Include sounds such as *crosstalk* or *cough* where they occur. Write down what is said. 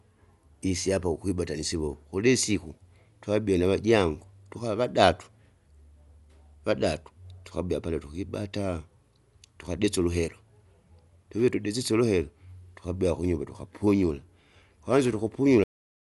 *noise* isyapa ukwibata nisivoko, kulisiku twabie navajangu *noise* tukavadatu *noise* vadatu, *noise* tukabie pala pala tukibata. Tukadise uluhelo, *noise* tuwi tudisise uluhelo *noise* tukabia kunymba tukapunyura, kwana utukupunyura